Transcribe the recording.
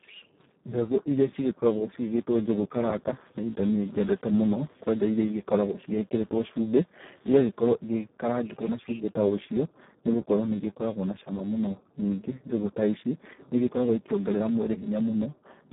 Mbegũ iria cigĩkoragwo cigĩgĩtwo njũgũ karanga nĩ indo niĩ ngĩendete mũno, kwanja irĩa igĩkoragwo cigĩkĩrĩtwo cumbĩ, igagĩkorwo ikarangĩtwo na cumbĩ ta ũcio nĩgũkorwo nĩ igĩkoragwo na cama mũno. Ningĩ njũgũ ta ici nĩ igĩkoragwo ikiongerera mwĩrĩ hinya mũno